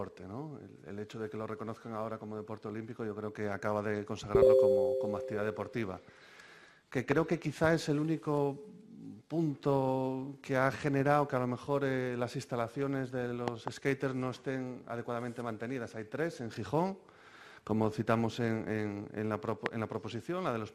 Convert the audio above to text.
deporte, ¿no? El, hecho de que lo reconozcan ahora como deporte olímpico yo creo que acaba de consagrarlo como actividad deportiva, que creo que quizá es el único punto que ha generado que a lo mejor eh, las instalaciones de los skaters no estén adecuadamente mantenidas. Hay tres en Gijón, como citamos en, la, proposición, la de los